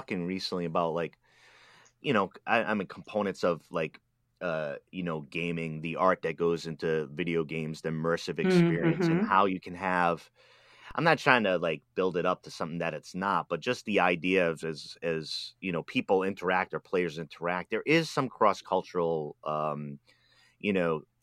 talking recently about like, you know, I, I'm in components of like uh, you know, gaming, the art that goes into video games, the immersive mm, experience, mm-hmm. and how you can have. I'm not trying to like build it up to something that it's not, but just the idea of as as you know, people interact or players interact. There is some cross cultural, um, you know,